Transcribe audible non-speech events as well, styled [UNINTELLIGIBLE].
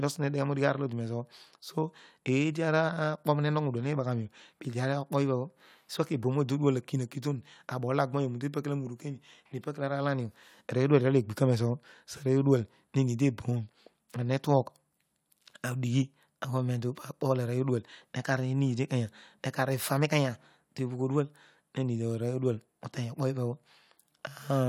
sinodeyhe aar olodi mue zoblo so eedi aro kpobho ne mogha zodi odral [UNINTELLIGIBLE] obho pedi pedi ara okpo ibhabho grigia keboom udito dual obho eukiton abol ragbon tepakele aromatehi hentation arooy oduas trolio elghika reezobho weturk, odighi orpo ishin parvoy odual ukar no need rukenya tebuje odual no heed arovy odual noteny okpo ababa bha